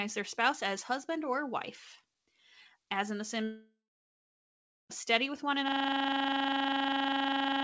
their spouse as husband or wife. As in The Sims steady with one another